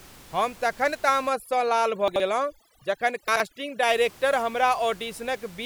हम तखन तामसँ लाल भऽ गेलहुँ जखन कास्टिंग डायरेक्टर हमरा ऑडिशनक